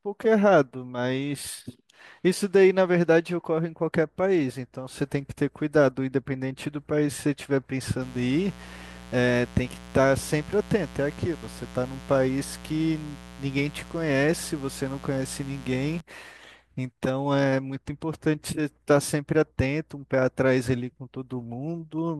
pouco errado, mas isso daí na verdade ocorre em qualquer país, então você tem que ter cuidado, independente do país que você estiver pensando em ir, é, tem que estar sempre atento, é aquilo, você está num país que ninguém te conhece, você não conhece ninguém, então é muito importante você estar sempre atento, um pé atrás ali com todo mundo,